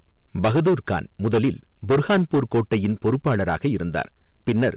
பஹதூர் கான் முதலில் புர்ஹான்பூர் கோட்டையின் பொறுப்பாளராக இருந்தார், பின்னர்